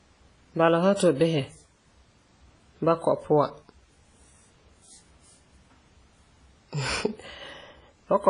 Bala fu san bisɛ bakɔi. Bakɔi